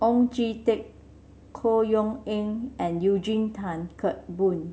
Oon Jin Teik Chor Yeok Eng and Eugene Tan Kheng Boon